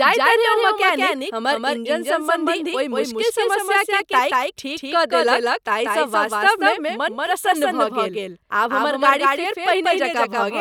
जाहि तरहें ओ मैकेनिक हमर इंजन संबंधी ओहि मुश्किल समस्याकेँ ताकि ठीक कऽ देलक ताहि स वास्तवमे मन प्रसन्न भऽ गेल, आब हमर गाड़ी फेर पहिने जकाँ